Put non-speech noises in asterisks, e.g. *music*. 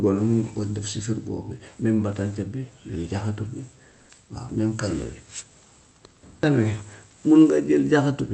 nag *noise* mun nga ko si def si frigo bi même batanse, muy jaxato bi, waa muy *noise* kanja bi. *noise* Kanja mun nga jël jaxatu